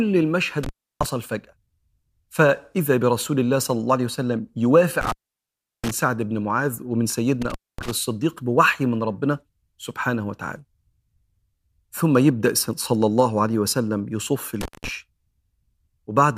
المشهد حصل فجأة فإذا برسول الله صلى الله عليه وسلم يوافق سعد بن معاذ ومن سيدنا الصديق بوحي من ربنا سبحانه وتعالى ثم يبدأ صلى الله عليه وسلم يصف الجيش وبعد